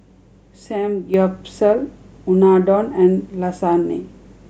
Samgyeopsal Unadon and Lasagna